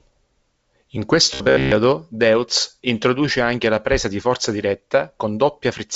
In questo periodo Deutz introduce anche la presa di forza diretta con doppia